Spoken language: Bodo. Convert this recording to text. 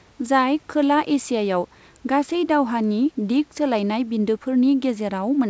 जाय खोला एशियायाव गासै दावहानि दिग सोलायनाय बिन्दोफोरनि गेजेराव